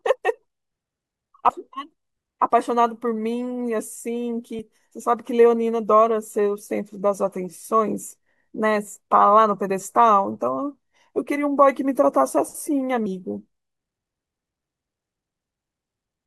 apa- apaixonado por mim, assim, que você sabe que Leonina adora ser o centro das atenções, né? Tá lá no pedestal. Então, eu queria um boy que me tratasse assim, amigo.